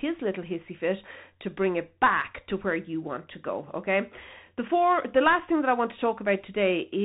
his little hissy fit to bring it back to where you want to go okay the four the last thing that i want to talk about today